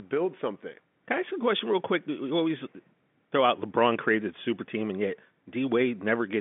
build something. Can I ask a question real quick? We always throw out LeBron created the super team, and yet D Wade never gets